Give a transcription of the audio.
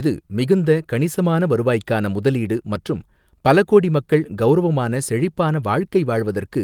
இது மிகுந்த கணிசமான வருவாய்க்கான முதலீடு மற்றும் பல கோடி மக்கள் கௌரவமான செழிப்பான வாழ்க்கை வாழ்வதற்கு